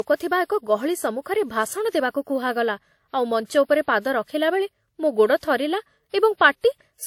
ଲୋକ ଥିବା ଏକ ଗହଳି ସମ୍ମୁଖରେ ଭାଷଣ ଦେବାକୁ କୁହାଗଲା, ଆଉ ମଞ୍ଚ ଉପରେ ପାଦ ରଖିଲା ବେଳେ ମୋ ଗୋଡ଼ ଥରିଲା ଏବଂ ପାଟି